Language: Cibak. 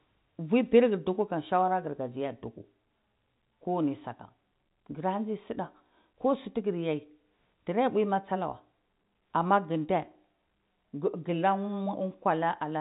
vir pirgi duku shawarar gir duku kowani saka ko sir tigi yaigira pwi masalawai ama gi ndai gi la kwa a'a